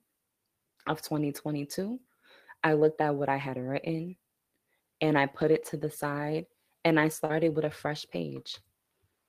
of 2022, I looked at what I had written and I put it to the side and I started with a fresh page.